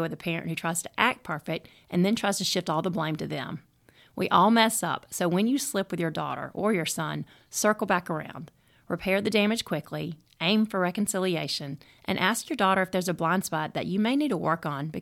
with a parent who tries to act perfect and then tries to shift all the blame to them. We all mess up, so when you slip with your daughter or your son, circle back around. Repair the damage quickly, aim for reconciliation, and ask your daughter if there's a blind spot that you may need to work on because